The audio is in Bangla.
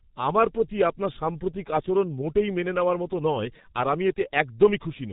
আমার প্রতি আপনার সাম্প্রতিক আচরণ মোটেই মেনে নেওয়ার মতো নয় আর আমি এতে একদমই খুশি